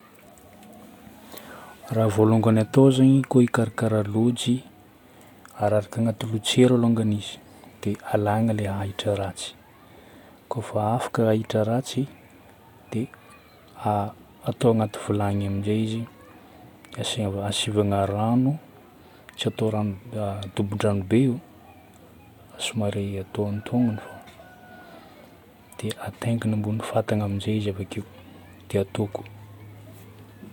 Raha vôlongany atao zagny ko hikarakara lojy: araraka agnaty lotsero alôngany izy, dia alagna ilay ahitra ratsy. Kôfa afaka ahitra ratsy, dia atao agnaty vilagny amin'izay izy. Asiva- asivana rano. Tsy atao rano dobo-drano be io an. Somary atao antonogno. Dia ataingina ambony fatana amin'izay izy avakeo. Dia atoko.